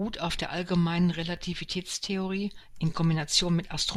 auf der allgemeinen Relativitätstheorie in Kombination mit